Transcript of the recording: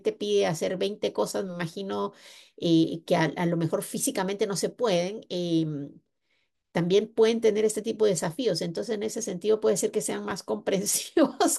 pide hacer 20 cosas, me imagino eh, que a, a lo mejor físicamente no se pueden. em, También pueden tener este tipo de desafíos, entonces en ese sentido puede ser que sean más comprensivos